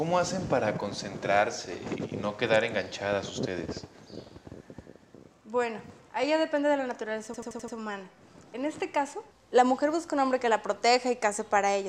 ¿Cómo hacen para concentrarse y no quedar enganchadas ustedes? Bueno, ahí ya depende de la naturaleza humana. En este caso, la mujer busca un hombre que la proteja y case para ellas,